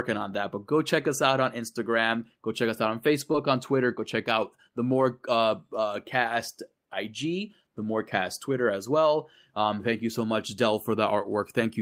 on that. But go check us out on Instagram. Go check us out on Facebook, on Twitter. Go check out the More uh, uh, Cast IG, the More Cast Twitter as well. Um, thank you so much, Dell, for the artwork. Thank you,